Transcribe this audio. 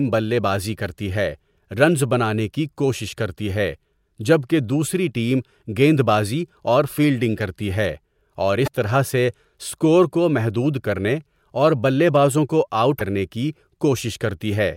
بلے بازی کرتی ہے، رنز بنانے کی کوشش کرتی ہے، جبکہ دوسری ٹیم گیندبازی اور فیلڈنگ کرتی ہے، اور اس طرح سے اسکور کو محدود کرنے اور بلے بازوں کو آؤٹ کرنے کی کوشش کرتی ہے۔